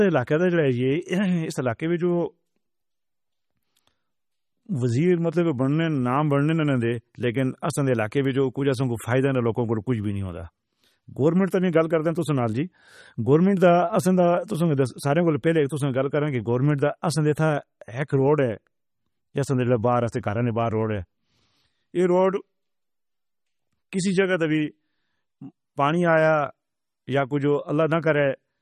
اساں علاقے وچو اس علاقے میں جو وزیر مطلب بنے۔ نام بنے لیکن اصل علاقے میں تو کچھ سوں کا فائدہ۔ لوگوں کو کچھ بھی نہیں ہوتا۔ گورنمنٹ غلط کرے تو نہ جی۔ گورنمنٹ تو اپنے سارے پہلے تو غلط کریں کہ گورنمنٹ اصل میں ایک روڈ ہے یا باہر سے کریں باہر روڈ ہے۔ یہ روڈ کسی جگہ بھی پانی آیا یا کچھ اللہ نہ کرے۔